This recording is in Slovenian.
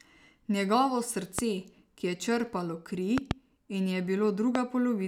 Njegovo srce, ki je črpalo kri in je bilo druga polovica